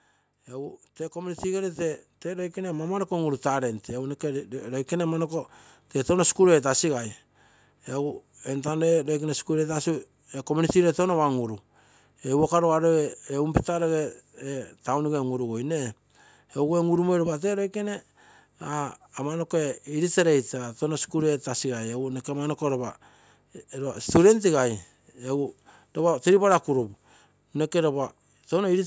Tee community gere tee loikene amamanoko un uru tee talent egu noke tee roikene amamanoko tee tono skul etasigai egu entano ee loike community gere school atasigai entano ege unge tono ama un uru. ee unpetaro ege town gee ama un, uru. Ege unge un urumoi lopa tee loiken amanoko irretrated tono skul etasigai, noke amanoko lope student gai lopa threepla group noke